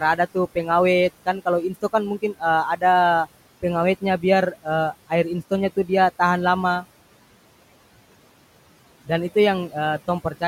tarada tu pengawet kan kalo insto kan mungkin ada pengawetnya biar air instonya tu dia tahan lama dan itu yang tong percaya